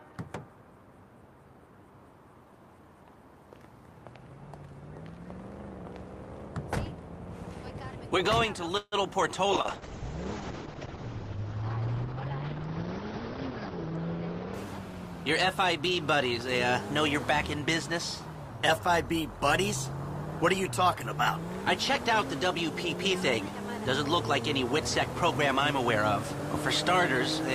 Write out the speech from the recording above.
We're going to Little Portola. Your FIB buddies, they uh, know you're back in business? FIB buddies? What are you talking about? I checked out the WPP thing. Doesn't look like any WITSEC program I'm aware of. Well, for starters, they,